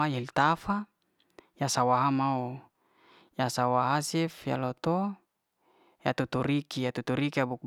ma ye el ta fa, ya sawa ha mao, ya sa waha cef ya lo to ya tu tu riki. ya tutu riki abuk